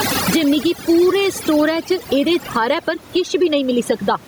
जे मिगी पूरे स्टोरै च एह्दे थाह्‌रै पर किश बी नेईं मिली सकदा।